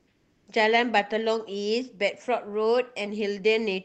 Jalan Batalong East Bedford Road and Nature